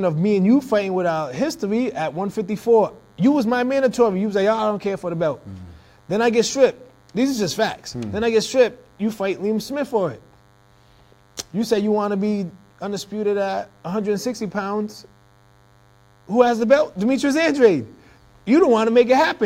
of me and you fighting without history at 154, you was my mandatory. You was like, oh, I don't care for the belt. mm Then I get stripped. These are just facts. mm Then I get stripped. You fight Liam Smith for it. You say you want to be undisputed at 160 pounds who has the belt? Demetrius Andrade. You don't want to make it happen.